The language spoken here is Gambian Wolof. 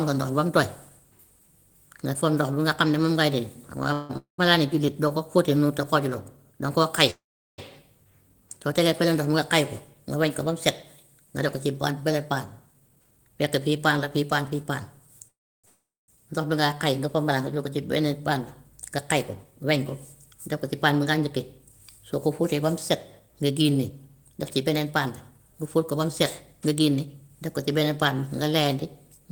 nga ndox mi ba mu doy, nga fob ndox bi nga xam ne mun ngay doy, xam nga malaani jullit doo ko fóotee noonu te xoojuloo ko, danga koo xay. Soo tegee fële ndox bi nga xay ko, nga weñ ko ba mu set, nga def ko ci paan beneen paan, fekk fii paan la, fii paan la, fii paan, ndox bi ngay xay nga fob malaan bi nga dugal ko ci beneen paan bi nga xay ko, weñ ko, def ko ci paan bi ngaa njëkkee. Soo ko fóotee ba mu set nga génnee def ci beneen paan bi, mu fóot ko ba mu set nga génne def ko ci beneen paan bi nga leyandi,